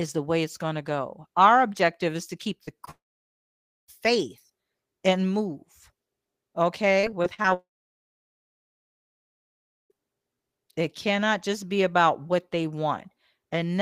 is the way it's going to go. Our objective is to keep the faith, and move, okay, with how It cannot just be about what they want. And